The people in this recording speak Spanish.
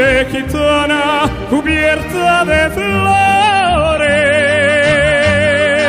quitona, cubierta de flores.